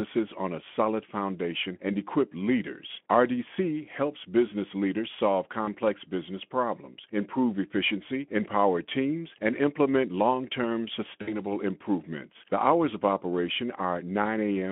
businesses on a solid foundation and equip leaders. RDC helps business leaders solve complex business problems, improve efficiency, empower teams, and implement long term sustainable sustainable improvements. The hours of operation are 9 a.m.